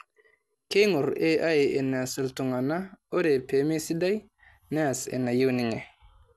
Keingor AI enaas iltungana ore peemesidai neas enayieu ninye.